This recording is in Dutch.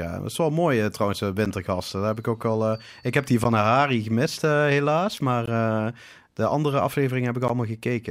Ja. Dat is wel mooi, eh, trouwens, eh, Wintergasten. Daar heb ik ook al... ik heb die van Harari gemist, helaas. Maar de andere afleveringen heb ik allemaal gekeken.